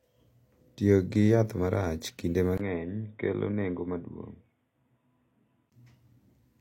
Tiyo gi yath marach kinde mang’eny kelo nengo maduong’,